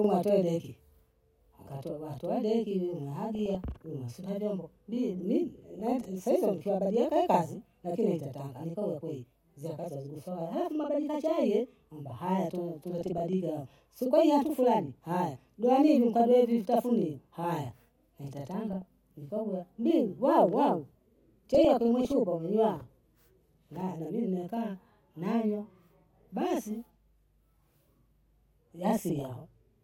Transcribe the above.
matoe deki, akatolwa atoa deki huyu muhagia, huyu wansunta vyombo, bibi mimi saizi watakia badia kakazi lakini itatanga nikawa kwei za kazi hazikusora. hafu mwabandika chai mwamba haya tu tuzetibadika, sukai yantu fulani aya, gawane hivi mkabwe hivi vitafunio, aya nitatanga, nikabula mbili wau wau, chai ako mwichupa munwaa, nami nimekaa nalya basi, yasia